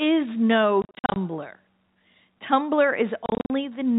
is no tumbler. Tumbler is only the